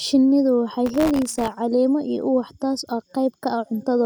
Shinnidu waxay helaysaa caleemo iyo ubax taasoo qayb ka ah cuntadooda.